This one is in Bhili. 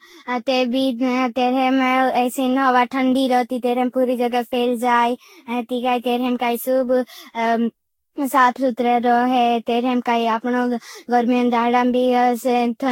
ते बीड तेरे में एसी नवा थंदी। रो ती तेरे में पूरी जग फेल जाई। ती काई तेरे में काई सुभ साफ रुत्रे रो है। तेरे में काई आपनों गर्मियों दाहडां बीड से